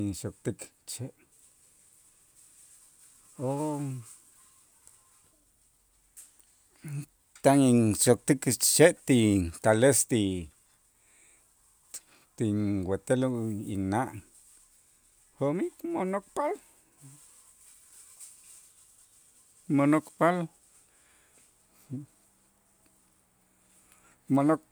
inxot'ik che' on tan inxot'ik che' ti tales ti tinwetel inna' jo'mij mo'nokpaal mo'nokpaal mo'nokpaal